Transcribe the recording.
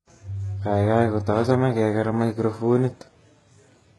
Kaikai kotachome keker microfonit